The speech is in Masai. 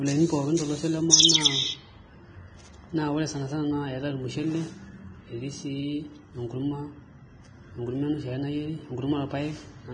nkabilaitin tolosho le Kenya naa ore sana sana eetai ormushele etii sii enkurma, enkurma enoshi ake nayieri enkurma orpaek ena